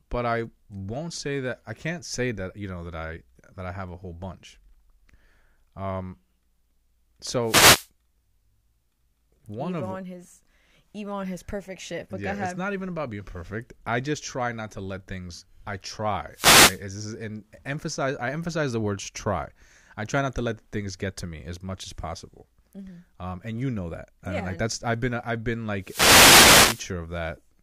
but I won't say that I can't say that, you know, that I that I have a whole bunch. Um so one Yvonne of his on his perfect shit. But yeah, it's not even about being perfect. I just try not to let things. I try. All mm-hmm. right, is, and emphasize. I emphasize the words try. I try not to let things get to me as much as possible mm-hmm. um, and you know that. Uh, yeah. like that's I've been I've been like a preacher of that